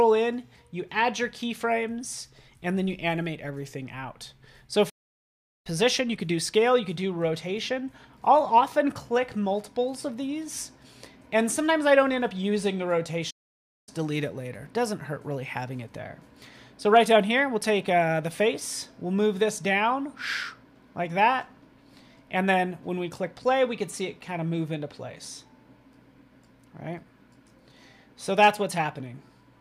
in, you add your keyframes, and then you animate everything out. So position. You could do scale, you could do rotation. I'll often click multiples of these, and sometimes I don't end up using the rotation, just delete it later. Doesn't hurt really having it there. So right down here, we'll take uh, the face. We'll move this down like that. And then when we click play, we can see it kind of move into place, right? So that's what's happening.